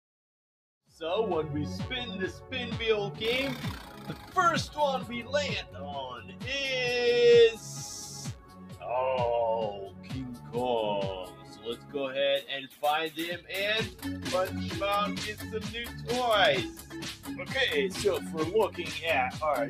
Dino. So when we spin the spin wheel game, the first one we land on is... Oh, King Kong. So let's go ahead and find him and punch him out get some new toys. Okay, so for we're looking at our